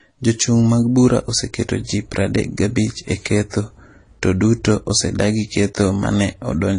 Jochung’ mag bura oseketo ji 35 e ketho to duto osedagi ketho ma ne